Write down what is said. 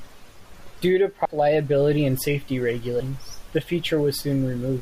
Due to product liability and safety regulations, the feature was soon removed.